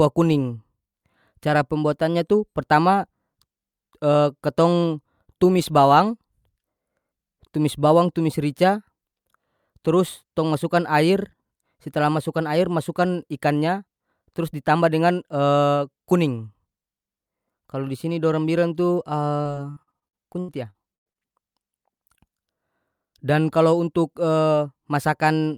kuah kuning cara pembuatannya tu pertama katong tumis bawang- tumis bawang tumis rica trus tong masukan air setelah masukan air masukan ikannya trus ditambah dengan kuning kalu di sini dorang bilang tu kunyit yah dan kalo untuk masakan